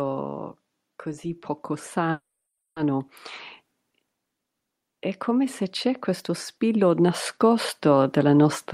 modo così poco sano, è come se c'è questo spillo nascosto della nostra